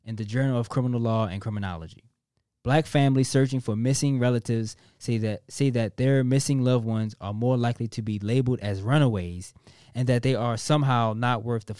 in the Journal of Criminal Law and Criminology. Black families searching for missing relatives say that say that their missing loved ones are more likely to be labeled as runaways and that they are somehow not worth the